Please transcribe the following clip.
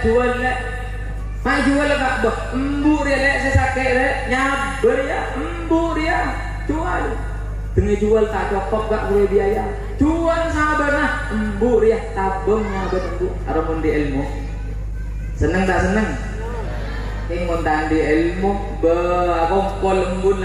jual lek. Mak jual kak boh embu dia lek sakit lek nyabur ya embu dia jual. Dengan jual tak cukup gak boleh biaya. Jual sabar nah embu dia tabung nyaber embu. Aramun di ilmu. Seneng tak seneng? ning ngundang ilmu be aku pol embun